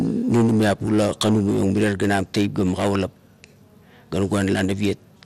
nunumiap ula kanu maiong mirie ganam teip go magaulap gra nugua nala naviet